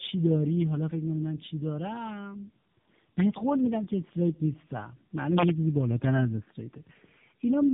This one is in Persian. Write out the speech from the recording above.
چی داری حالا فکر کنی من چی دارم بهت قول میدم که استریت نیستم معلومه یه چیزی بالاتر از استریته اینا